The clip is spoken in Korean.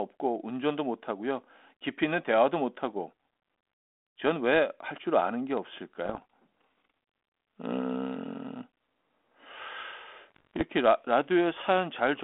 없고 운전도 못하고요. 깊이 있는 대화도 못하고 전 왜 할 줄 아는 게 없을까요? 음, 이렇게 라, 라디오에 사연 잘